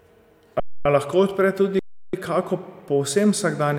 A lahko odpre tudi kako povsem vsakdanje